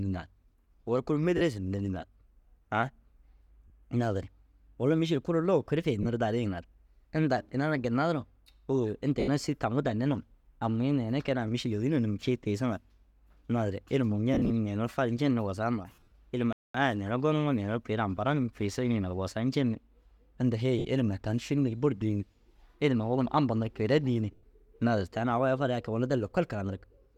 nîrinaar. Wulla kuruur mêderesa nîrinaar. Aa naazire wulla mîšil kuruu ru luga kuri fi nirdaar yiŋa ru inda ina ara ginna duro ôo inta ini ai sîri taŋu danni num. Amii neere keenaa mîšil êgine num ncii tiisiŋa ru naazire ilimuu ñen ni neene ru faru ñen ni wasaga huma ru ilim ai neene goniŋoo neene ru kui ru ampare num tiisigi yinii wasaa ncen ni inta hêyi ilim ai tani sîri nir buru dîi ni ilima wob na ampa nir kuire dîi ni. Naazire tani au ai farigaa kee wulla der lokol kira nirig